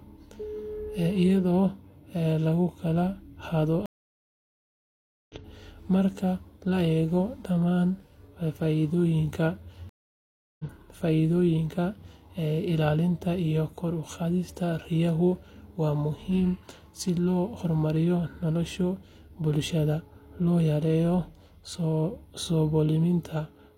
iyadoo lagu kala hadho Marka la eego dhammaan faa’iidooyinkan, ilaalinta iyo kor u qaadidda riyaha waa muhiim si loo horumariyo nolosha bulshada, loo yareeyo saboolnimada,